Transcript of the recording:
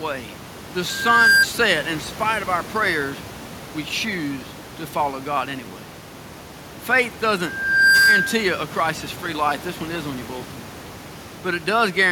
way. The sun set. In spite of our prayers, we choose to follow God anyway. Faith doesn't guarantee a crisis free life. This one is on your bulletin. But it does guarantee